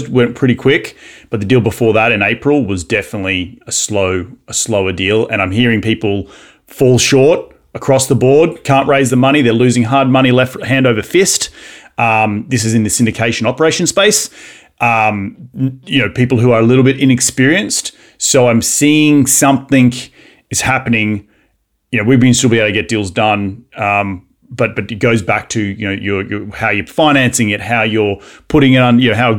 went pretty quick, but the deal before that in April was definitely a slow, a slower deal. And I'm hearing people fall short across the board, can't raise the money, they're losing hard money left hand over fist. Um, this is in the syndication operation space. Um, you know, people who are a little bit inexperienced. So I'm seeing something is happening. You know, we've been still be able to get deals done, um, but but it goes back to you know your, your, how you're financing it, how you're putting it on, you know how